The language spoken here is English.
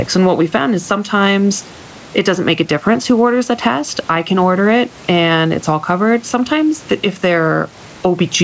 And what we found is sometimes it doesn't make a difference who orders the test. I can order it and it's all covered. Sometimes if their